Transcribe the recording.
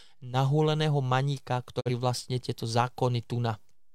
nahuleného maníka, ktorý vlastne tieto zákony tu na